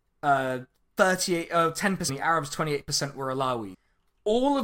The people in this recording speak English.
uh, oh, percent Sunni Arabs, 28% were Alawis. All of